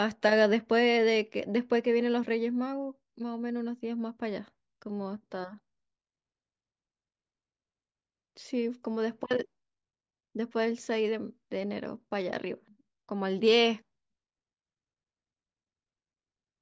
Hasta después de que, después que vienen los Reyes Magos, más o menos unos días más para allá. Como hasta, sí, como después, después del 6 de, de enero, para allá arriba. Como el diez